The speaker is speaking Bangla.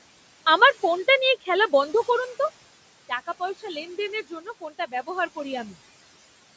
আমার ফোনটা নিয়ে খেলা বন্ধ করুন তো। টাকাপয়সা লেনদেনের জন্য ফোনটা ব্যবহার করি আমি।